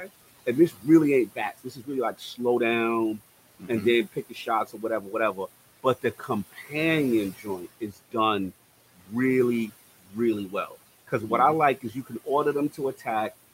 And this really ain't VATS. This is really like slow down mm-hmm. and then pick your shots or whatever, whatever. But the companion joint is done really, really well. Because what mm I like is you can order them to attack